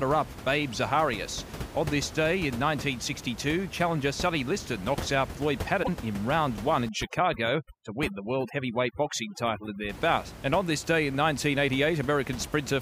runner-up Babe Zaharias. On this day in 1962, challenger Sonny Liston knocks out Floyd Patterson in round one in Chicago to win the world heavyweight boxing title in their bout. And on this day in 1988, American sprinter